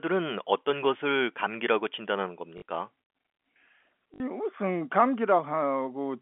의사들은 어떤 것을 감기라고 진단하는 겁니까? 우선 감기라고 하고